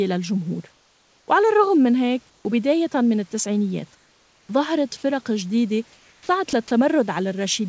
للجمهور وعلى الرغم من هيك وبداية من التسعينيات ظهرت فرق جديدة سعت للتمرد على الرشيدية